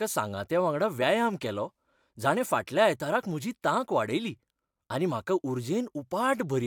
सांगात्यावांगडा व्यायाम केलो, जाणें फाटल्या आयताराक म्हजी तांक वाडयली आनी म्हाका उर्जेन उपाट